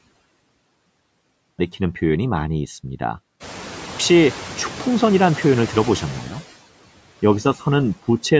가리키는 표현이 많이 있습니다. 혹시 축풍선이란 표현을 들어보셨나요? 여기서 선은 부채